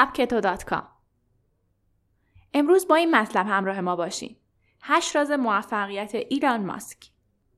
سبکتو دات کام. امروز با این مطلب همراه ما باشین. هشت راز موفقیت ایلان ماسک